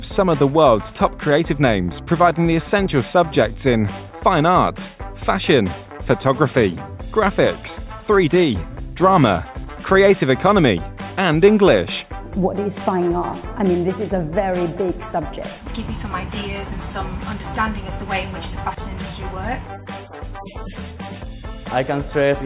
some of the world's top creative names providing the essential subjects in fine art, fashion, photography, graphics, 3D, drama, creative economy, and English. What is fine art? I mean, this is a very big subject. To give you some ideas and some understanding of the way in which the fashion industry works. I can't stress